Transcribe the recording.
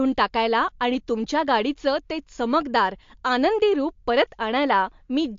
टाकायला आणि तुमच्या गाडीचं ते चमकदार, आनंदी रूप परत आणायला मी